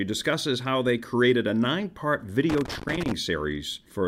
discusses how they created a nine part video training series for